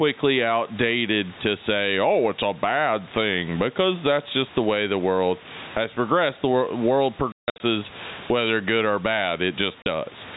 quickly outdated to say, oh, it's a bad thing, because that's just the way the world has progressed. The wor- world progresses, whether good or bad, it just does.